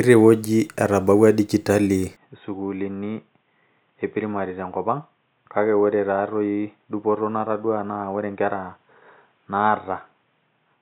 wueji etabawua dijitali isukuulini e primary tenkop ang kake ore taatoi dupoto natadua naa ore inkera naata